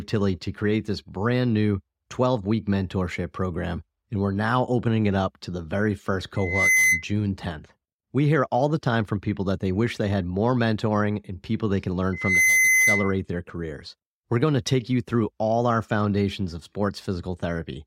Tilley to create this brand new 12 week mentorship program, and we're now opening it up to the very first cohort on June 10th. We hear all the time from people that they wish they had more mentoring and people they can learn from to help accelerate their careers. We're going to take you through all our foundations of sports physical therapy,